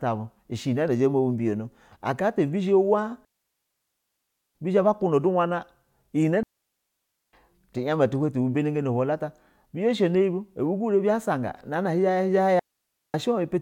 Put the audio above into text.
ruta bu ushi iyi na zha ma bu biyono aka ata abu zha, bizha ba kuno ya mana ina tiyama ti be ta bibana gani na aka ata bizla shano yi bu buzha ba saga una shi ma hin zha kayi hin